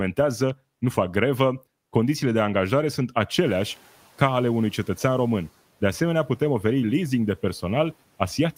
comentează, nu fac grevă, condițiile de angajare sunt aceleași ca ale unui cetățean român. De asemenea, putem oferi leasing de personal asiatic